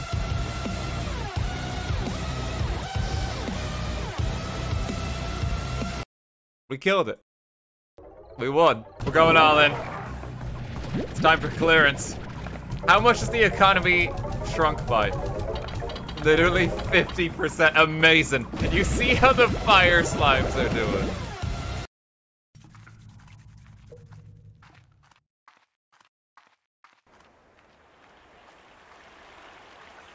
We killed it. We won. We're going all in. It's time for clearance. How much has the economy shrunk by? Literally 50%. Amazing. You see how the fire slimes are doing.